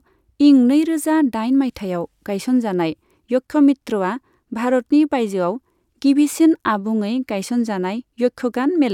इं नैरोजा दाइन माइथायाव गायसनजानाय यक्षमित्रआ भारतनि बायजोआव गिबिसिन आबुङै गायसनजानाय यक्षगान मेला।